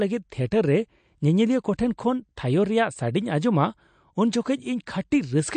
ᱞᱟᱹᱜᱤᱫ ᱛᱷᱤᱭᱮᱴᱟᱨ ᱨᱮ ᱧᱮᱧᱮᱞᱤᱭᱟᱹ ᱠᱚ ᱴᱷᱮᱱ ᱠᱷᱚᱱ ᱛᱷᱟᱭᱳ ᱨᱮᱭᱟᱜ ᱥᱟᱰᱮᱧ ᱟᱸᱡᱚᱢᱟ ᱩᱱ ᱡᱚᱠᱷᱮᱱ ᱤᱧ ᱠᱷᱟᱹᱴᱤ ᱨᱟᱹᱥᱠᱟᱹᱧ